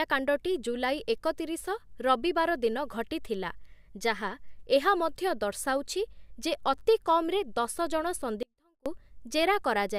ହତ୍ୟାକାଣ୍ଡଟି ଜୁଲାଇ ଏକତିରିଶ ରବିବାର ଦିନ ଘଟିଥିଲା, ଯାହା ଏହା ମଧ୍ୟ ଦର୍ଶାଉଛି ଯେ ଅତି କମ୍‍‍ରେ ଦଶ ଜଣ ସନ୍ଦିଗ୍ଧଙ୍କୁ ଜେରା